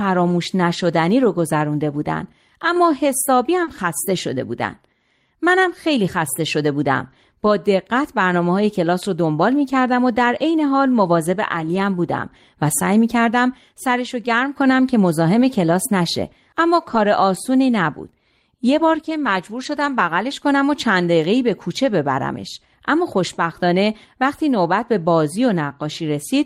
فراموش نشدنی رو گذرونده بودن. اما حسابی هم خسته شده بودن. منم خیلی خسته شده بودم. با دقت برنامه های کلاس رو دنبال می کردم و در عین حال مواظب علیم بودم و سعی می کردم سرش رو گرم کنم که مزاحم کلاس نشه اما کار آسونی نبود یه بار که مجبور شدم بغلش کنم و چند دقیقه به کوچه ببرمش اما خوشبختانه وقتی نوبت به بازی و نقاشی رسید